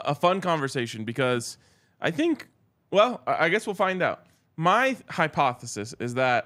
a fun conversation because I think, well, I guess we'll find out. My hypothesis is that